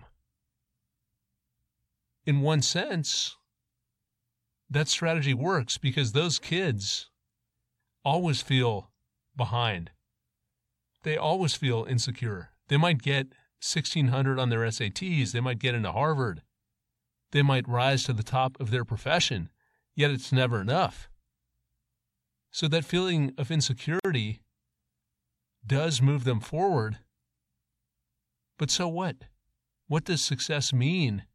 In one sense, that strategy works because those kids always feel behind. They always feel insecure. They might get 1600 on their SATs, they might get into Harvard, they might rise to the top of their profession, yet it's never enough. So that feeling of insecurity does move them forward. But so what? What does success mean